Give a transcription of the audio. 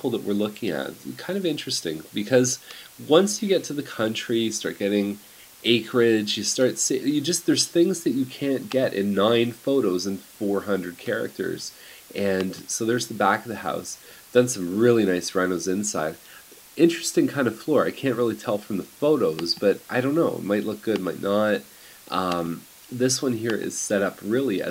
that we're looking at, kind of interesting because once you get to the country, you start getting acreage, you start seeing, you just, there's things that you can't get in nine photos and 400 characters. And so there's the back of the house. Done some really nice rhinos inside. Interesting kind of floor. I can't really tell from the photos, but I don't know. It might look good, might not. Um, this one here is set up really